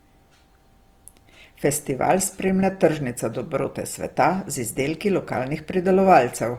Festival spremlja tržnica Dobrote sveta z izdelki lokalnih pridelovalcev.